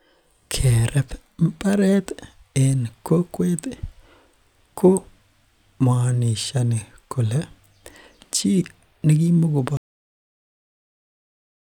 kereb mbaret en kokweti koomonishoni kole chi nekimokopo